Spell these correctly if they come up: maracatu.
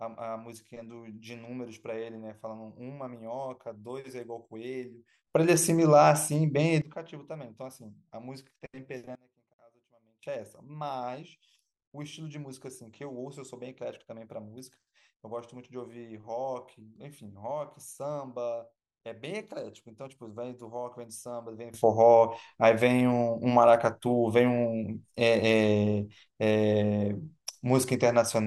a, a musiquinha do, de números para ele, né? Falando uma minhoca, dois é igual coelho, para ele assimilar, assim, bem educativo também. Então, assim, a música que tem pegando aqui em casa ultimamente é essa. Mas o estilo de música, assim, que eu ouço, eu sou bem eclético também para música. Eu gosto muito de ouvir rock, enfim, rock, samba. É bem eclético, então, tipo, vem do rock, vem do samba, vem forró, aí vem um, um maracatu, vem um, é, é, é, música internacional,